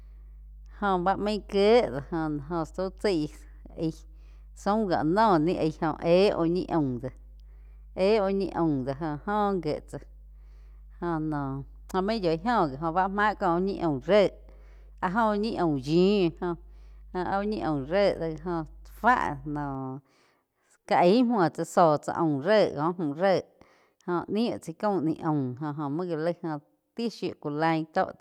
jó bá main kíe do joh úh tsaí aíg zaum óh nóh ni aig óh éh úh ñi aum do jóh óh gíe tsá jóh noh maig yoig oh gi bá máh cóh úh ñi aum ré áh joh úh ñi aum yiu jo áh úh ñi aum ré joh fá noh ká aig muo tsá zó tsá aum re cóh múh ré jóh ni chái caum ni aum do jo-jomuo gá laig oh ti shiu ku lain tó